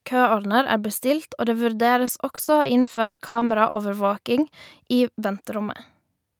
køordner er bestilt, og det vurderes også å innføre kameraovervåking i venterommet.